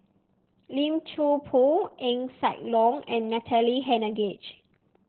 Lim Chuan Poh Eng Siak Loy and Natalie Hennedige